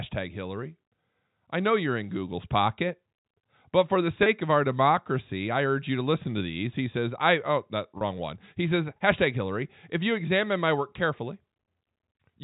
hashtag Hillary I know you're in Google's pocket. But for the sake of our democracy, I urge you to listen to these. He says, I, oh, that wrong one. He says, hashtag Hillary. If you examine my work carefully, you